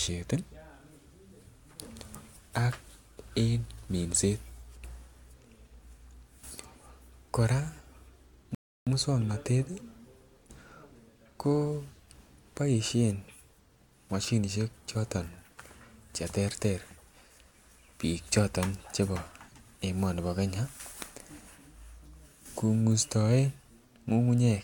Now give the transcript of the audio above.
ak en minset kora moswoknatet ko boisien mashinisiek choton Che terter bik choton chebo emoni bo Kenya kongustoen ngungunyek